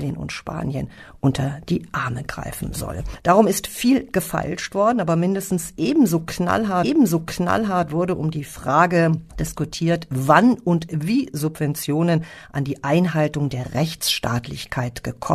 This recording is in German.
und Spanien unter die Arme greifen soll. Darum ist viel gefeilscht worden, aber mindestens ebenso knallhart wurde um die Frage diskutiert, wann und wie Subventionen an die Einhaltung der Rechtsstaatlichkeit